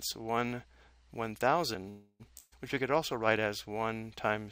1 1,000, which we could also write as 1 times